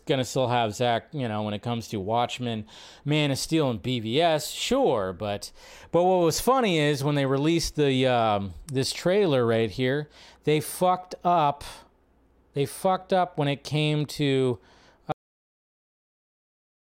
going to still have Zack, you know, when it comes to Watchmen, Man of Steel, and BVS, sure. But but what was funny is when they released the um, this trailer right here, they fucked up. They fucked up when it came to, on.